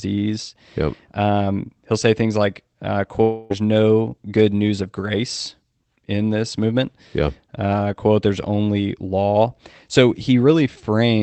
disease. Yep. Um, he'll say things like, uh, "quote There's no good news of grace in this movement." Yeah. Uh, "quote There's only law." So he really frames